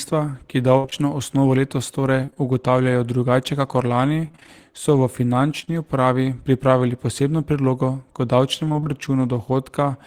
ki davčno osnovo letos torej ugotavljajo drugače kakor lani, so v finančni upravi pripravili posebno prilogo k davčnemu obračunu dohodka